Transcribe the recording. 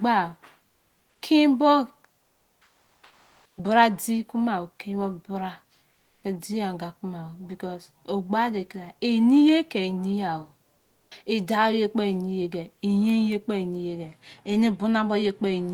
gba ken bo bra di kuma-gho. kume bra ke di-agha anga kumor-agho, becou, o gbane kira eniye ke eniya-gho. edao ye kpo eniye-egbe, eyin ye kpo eniye-ghe, ene bena bo ye kpo